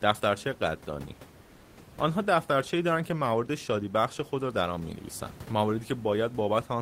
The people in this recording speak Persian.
دفترچه قدردانی آنها دفترچه ای دارند که موارد شادی بخش خود را در آن می نویسند مواردی که باید بابت آن